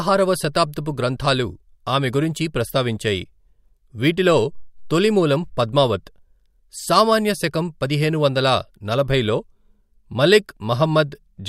పదహారవ శతాబ్దపు గ్రంథాలు ఆమె గురించి ప్రస్తావించాయి, వీటిలో తొలి మూలం పద్మావత్, సామాన్య శకం పదిహేను వందల నలభైలో మలిక్ ముహమ్మద్